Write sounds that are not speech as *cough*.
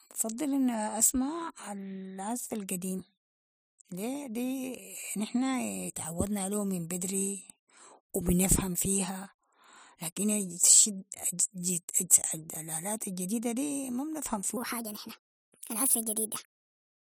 بفضل أني أسمع العزف القديم، لي دي نحن اتعودنا *noise* ليهو من بدري و *noise* بنفهم فيها، لكن الشي *hesitation* الالات الجديدة دي مابنفهم فيو حاجة نحن، العزف الجديد ده.